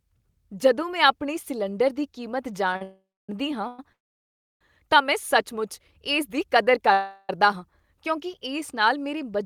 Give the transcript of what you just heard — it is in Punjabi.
ਜਦੋਂ ਮੈਂ ਆਪਣੀ ਸਿਲੰਡਰ ਦੀ ਕੀਮਤ ਜਾਣਦੀ ਹਾਂ ਤਾਂ ਮੈਂ ਸੱਚਮੁੱਚ ਇਸ ਦੀ ਕਦਰ ਕਰਦਾ ਹਾਂ ਕਿਉਂਕਿ ਇਸ ਨਾਲ ਮੇਰੇ